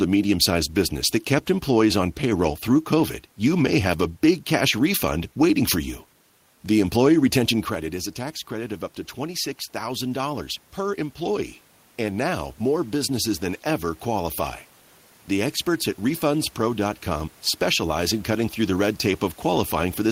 to medium sized business that kept employees on payroll through COVID, you may have a big cash refund waiting for you. The Employee Retention Credit is a tax credit of up to $26,000 per employee. And now more businesses than ever qualify. The experts at RefundsPro.com specialize in cutting through the red tape of qualifying for this